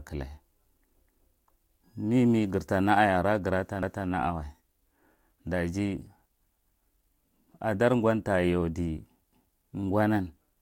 kakda meme girtha na ane nagira na ndar gon tayaudi gon